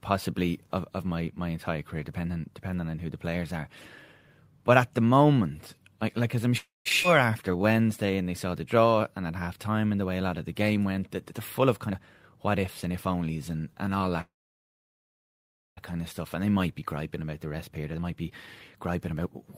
possibly of, of my, my entire career depending depending on who the players are but at the moment like like as I'm sure after Wednesday and they saw the draw and at half time and the way a lot of the game went that they're full of kind of what ifs and if onlys and, and all that kind of stuff and they might be griping about the rest period or they might be griping about